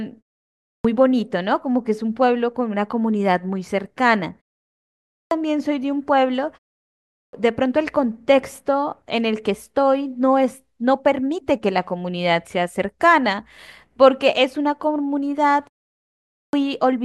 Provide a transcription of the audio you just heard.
muy bonito, ¿no? Como que es un pueblo con una comunidad muy cercana. también soy de un pueblo, de pronto el contexto en el que estoy no es, no permite que la comunidad sea cercana, porque es una comunidad muy